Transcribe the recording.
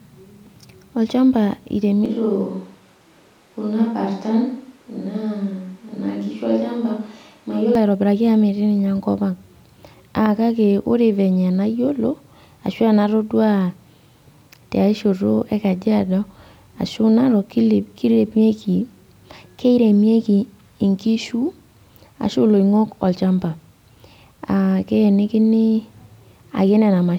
Olchamba iremito kuna bartan naa enaa inkishu olchamba mayiolo aitobiraki amu metii ninye enkop ang akake ore venye enayiolo ashu enatodua tiae shoto e kajiado ashu narok kile kirepieki keiremieki inkishu ashu iloing'ok olchamba uh keyenikini ake nena